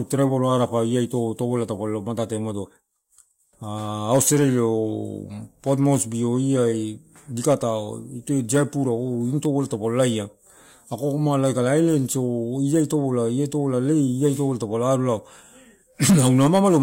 trevol arapa, la tovola taupa lo matate, australia, oh port moresby oh iai dika, tau, oh jayapura, aliens, oh leilae auna ama amalo